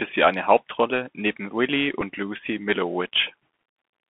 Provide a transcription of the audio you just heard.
sie eine Hauptrolle neben Willy und Lucy Millowitsch.